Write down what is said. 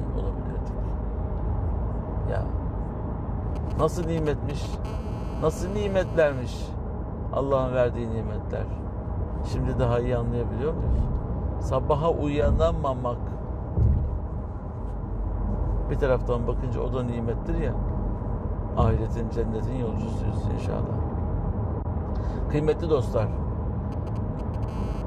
olabilirdik. Ya nasıl nimetmiş, nasıl nimetlermiş Allah'ın verdiği nimetler. Şimdi daha iyi anlayabiliyor muyuz? Sabaha uyanamamak bir taraftan bakınca o da nimettir ya ahiretin, cennetin yolcusuyuz inşallah. Kıymetli dostlar,